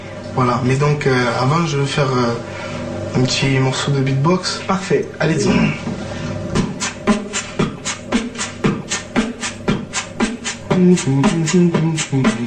Voilà, mais donc euh, avant, je vais faire euh, un petit morceau de beatbox. Parfait. Allez-y.